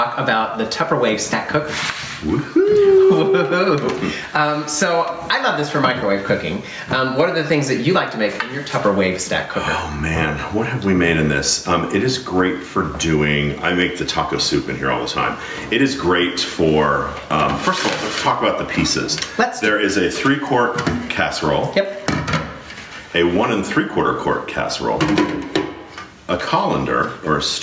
about the Tupperwave Stack Cooker. Woohoo! um, so, I love this for microwave cooking. Um, what are the things that you like to make in your Tupperwave Stack Cooker? Oh man, what have we made in this? Um, it is great for doing, I make the taco soup in here all the time. It is great for, um, first of all, let's talk about the pieces. Let's There is a three quart casserole. Yep. A one and three quarter quart casserole a colander or a